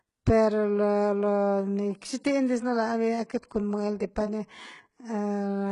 per lo- lo ni chotiñdis nú lavi, queity cun mëly di pani,